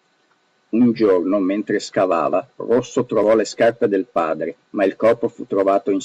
Un giorno mentre scavava Rosso trovò le scarpe del padre ma il corpo fu trovato in